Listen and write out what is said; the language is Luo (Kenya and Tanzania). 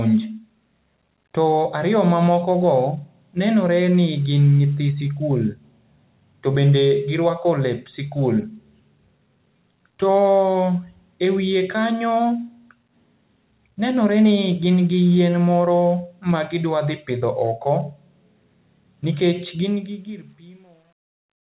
To ariyo mamokogo nenoreni gi nyithi sikul, to bende giruako lep sikul. To e wie kanyo, nenoreni gin gi yien moro magidua dhi pidho oko, nikech gin gi gir pimo to kendo